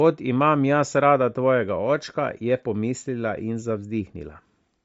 Kot imam jaz rada tvojega očka, je pomislila in zavzdihnila.